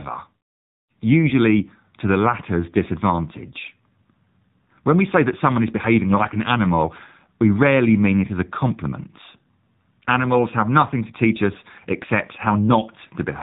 usually to the latter's disadvantage. When we say that someone is behaving like an animal, we rarely mean it as a compliment. Animals have nothing to teach us except how not to